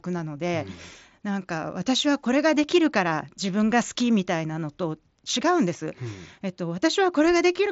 なので。うんなんか私はこれができるから自分が好きみたいなのと違うんです、うん、えっと、私はこれができる